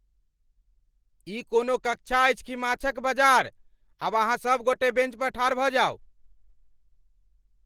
ई कोनो कक्षा अछि कि माछक बजार? आब अहाँ सभगोटे बेंच पर ठाढ़ भऽ जाउ।